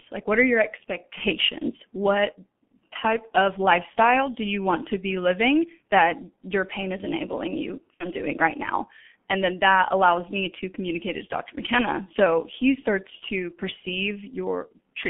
Like, what are your expectations? What type of lifestyle do you want to be living that your pain is enabling you doing right now? And then that allows me to communicate it to Dr. McKenna. So he starts to perceive your